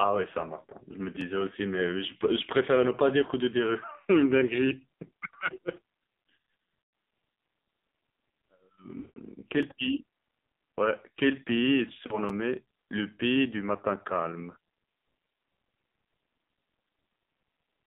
Ah ouais, Saint-Martin, je me disais aussi, mais je, je préfère ne pas dire que de dire une dinguerie. Hum, Quel pays, ouais, quel pays est surnommé le pays du matin calme?